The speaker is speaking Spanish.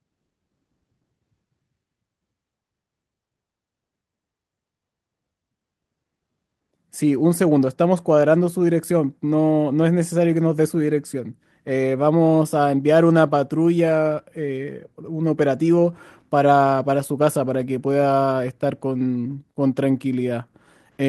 Sí, un segundo, estamos cuadrando su dirección. No, no es necesario que nos dé su dirección. Eh, vamos a enviar una patrulla, eh, un operativo para, para su casa, para que pueda estar con, con tranquilidad.